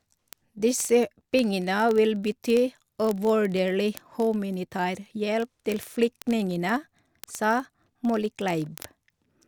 Disse pengene vil bety uvurderlig humanitær hjelp til flyktningene, sa Mollekleiv.